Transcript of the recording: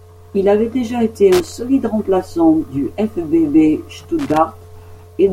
Il avait déjà été un solide remplaçant du Vfb Stuttgart et